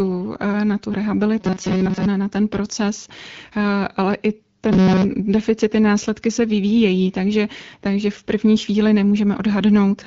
tu, eh, na tu rehabilitaci, na ten, na ten proces, eh, ale i ten deficit, ty následky se vyvíjejí, takže, takže v první chvíli nemůžeme odhadnout,